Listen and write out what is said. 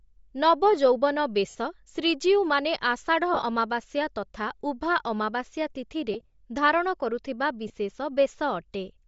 ନବଯୌବନ ବେଶ' ଶ୍ରୀଜୀଉମାନେ ଆଷାଢ଼ ଅମାବାସ୍ୟା ତଥା ଉଭା ଅମାବାସ୍ୟା ତିଥିରେ ଧାରଣ କରୁଥିବା ବିଶେଷ ବେଶ ଅଟେ ।